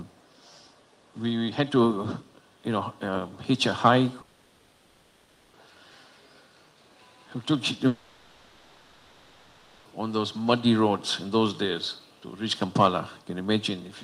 we had to, you know, uh, hitch a hike to, to on those muddy roads in those days to reach Kampala. You can imagine if